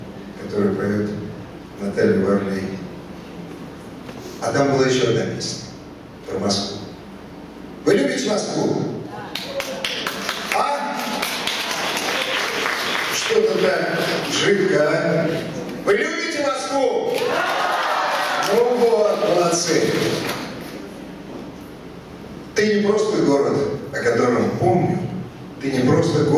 которую поет Наталья Варлей. А там была еще одна песня про Москву. Вы любите Москву? А? Что-то так жидко, а? Вы любите Москву? Ну вот, молодцы. Ты не просто город, о котором помню. Ты не просто